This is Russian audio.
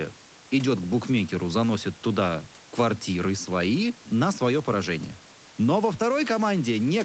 идет к букмекеру, заносит туда квартиры свои на свое поражение. Но во второй команде